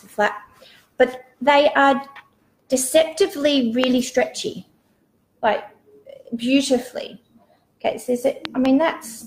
and flat. But they are deceptively really stretchy, like beautifully. Okay, so is it, I mean, that's